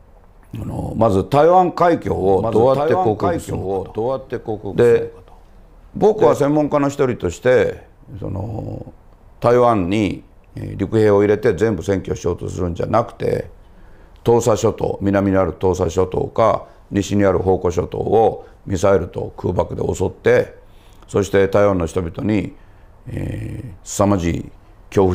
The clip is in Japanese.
あのまず台湾海峡をどうやって克服するのかと。で僕は専門家の一人としてその台湾に陸兵を入れて全部占拠しようとするんじゃなくて東沙諸島南にある東沙諸島か西にある宝庫諸島をミサイルと空爆で襲ってそして台湾の人々に、えー、凄まじい恐怖